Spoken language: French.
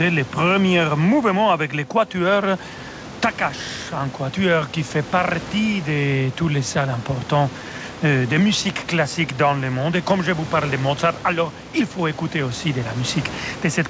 le premier mouvement avec le quatuor Takash, un quatuor qui fait partie de tous les salles importants euh, de musique classique dans le monde. Et comme je vous parle de Mozart, alors il faut écouter aussi de la musique de cet